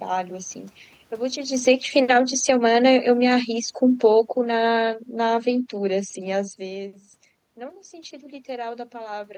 trabalho, assim. Eu vou te dizer que final de semana eu me arrisco um pouco na, na aventura, assim, às vezes. Não no sentido literal da palavra,